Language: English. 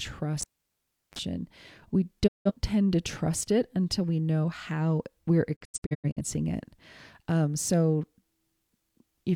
trust intuition. We don't tend to trust it until we know how we're experiencing it. Um, so, if